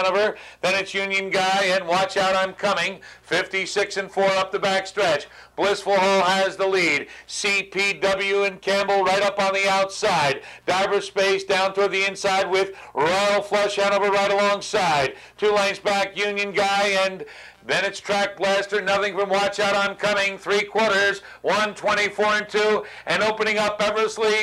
Hanover. Then it's Union Guy and Watch Out I'm Coming. 56 and 4 up the back stretch. Blissful Hall has the lead. CPW and Campbell right up on the outside. Diver Space down toward the inside with Royal Flush Hanover right alongside. Two lanes back, Union Guy and then it's Track Blaster. Nothing from Watch Out I'm Coming. Three quarters. 1, 24 and 2, and opening up Eversley